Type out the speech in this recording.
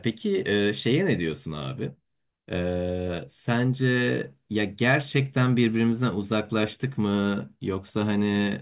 Peki e, şeye ne diyorsun abi? Ee, sence ya gerçekten birbirimizden uzaklaştık mı? Yoksa hani